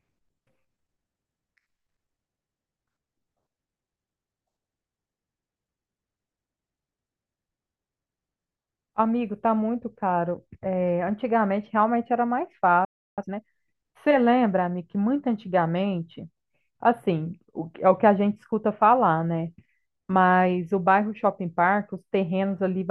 Amigo, tá muito caro. É, antigamente realmente era mais fácil, né? Você lembra, amigo, que muito antigamente, assim, o- é o que a gente escuta falar, né? Mas o bairro Shopping Park, os terrenos ali